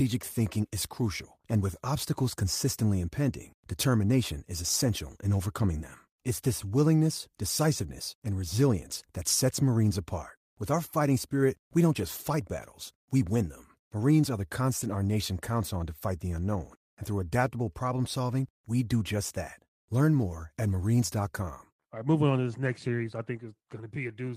thinking is crucial, and with obstacles consistently impending, determination is essential in overcoming them. It's this willingness, decisiveness, and resilience that sets Marines apart. With our fighting spirit, we don't just fight battles, we win them. Marines are the constant our nation counts on to fight the unknown. And through adaptable problem solving, we do just that. Learn more at marines.com. All right, moving on to this next series, I think is going to be a doozy.